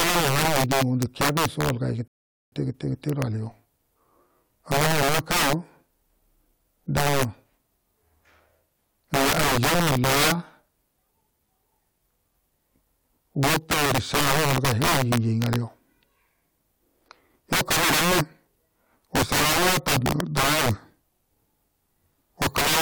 alama wanə ai dingə ngudə kiyaben songə wal gai gəte gatɛ gəde aligou alama makayo dana haiyama laya waktə ngundə sagangə wal gai həgayai injiyai ngə aligau yo karya raima usal wata duno ngə ukəle